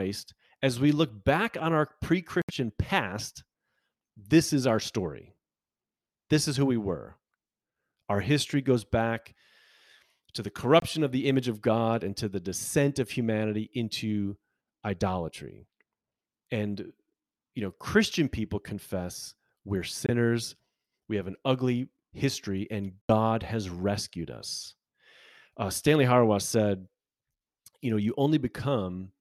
Christ, as we look back on our pre Christian past, this is our story. This is who we were. Our history goes back to the corruption of the image of God and to the descent of humanity into idolatry. And, you know, Christian people confess we're sinners. We have an ugly history, and God has rescued us. Uh, Stanley Hauerwas said, You know, you only become